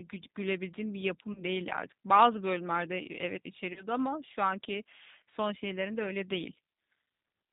gü gülebildiğim bir yapım değil artık bazı bölümlerde evet içeriyordu ama şu anki son şeylerinde öyle değil